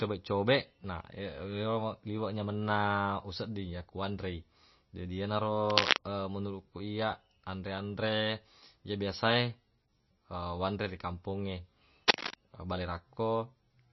cobeq-cobeq na ye- yero liweq nyamenna usedding yakku wanrei jadi yenaro menuruq ku iyya anre-anre ye biasae wanre ri kampongnge bale rakko